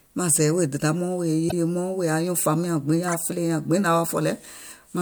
maŋ zɛ̀ì wèè dèda mɔɔ̀ŋ, wèè yèye mɔɔ̀ŋ, maŋ zɛ̀ì wèè anyuùŋ fàum nyàŋ gbiŋ yaà fìleè nyaŋ gbiŋ naŋ wa fɔ̀ lɛ, maŋ